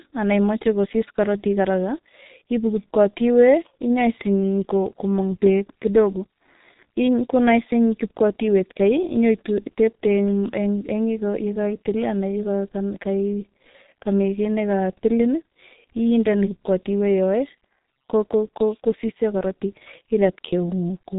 anan imache kosis korotik araka, iipu kipkatiwe, inyoisiny komang peek kidogo, iny konaisiny kipkotiwet kei, inyoitu itepte eng' eng' eng' yi- yikaitil anan yika yika kamii kei nekatilin, inde kipkatiwe yoe, ko- ko kosise korotik, irat keung'ung kot.